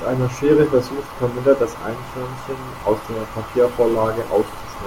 einer Schere versucht Camilla das Eichhörnchen aus der Papiervorlage